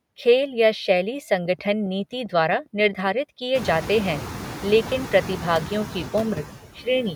खेल या शैली संगठन नीति द्वारा निर्धारित किए जाते हैं, लेकिन प्रतिभागियों की उम्र, श्रेणी,